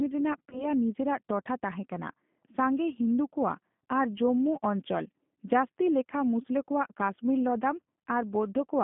ᱨᱮᱱᱟᱜ ᱯᱮᱭᱟ ᱱᱤᱡᱮᱨᱟᱜ ᱴᱚᱴᱷᱟ ᱛᱟᱸᱦᱮᱠᱟᱱᱟᱺ ᱥᱟᱸᱜᱮ ᱦᱤᱱᱫᱩ ᱠᱚᱣᱟᱜ ᱟᱨ ᱡᱚᱢᱢᱩ ᱚᱧᱪᱚᱞ, ᱡᱟᱹᱥᱛᱤ ᱞᱮᱠᱷᱟ ᱢᱩᱥᱞᱟᱹ ᱠᱚᱣᱟᱜ ᱠᱟᱥᱢᱤᱨ ᱞᱚᱫᱟᱢ ᱟᱨ ᱵᱳᱣᱫᱷᱚ ᱠᱚᱣᱟᱜ